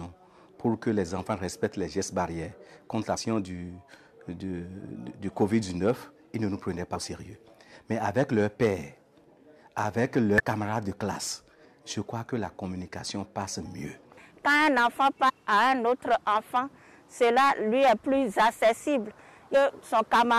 pour que les enfants respectent les gestes barrières contre la propagation du, du Covid-19, ils ne nous prenaient pas au sérieux. Mais avec leur père, avec leurs camarades de classe, je crois que la communication passe mieux. Quand un enfant parle à un autre enfant, cela lui est plus accessible. son camarade